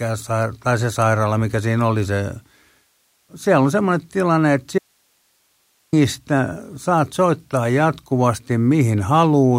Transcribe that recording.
tai se sairaala, mikä siinä oli se. Siellä on semmoinen tilanne, että siellä pingistä, saat soittaa jatkuvasti mihin haluut,